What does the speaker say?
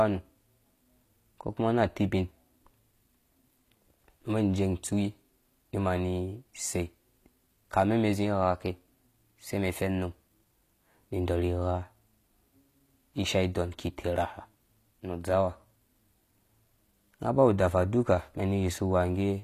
kwan u kokuma na tubin mɛn jɛng tsui ni mani sei kame mɛn zĩ gha ishaa idɔn ki terhaha nu udzau ha nga bawu dafa uka mɛn niyisu wuhangge